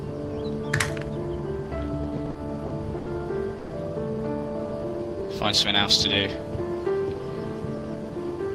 Find something else to do.